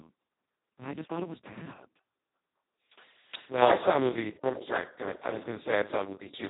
but I just thought it was bad. Well, I saw I, a movie. Oh, sorry. Go ahead. I was going to say I saw a movie too,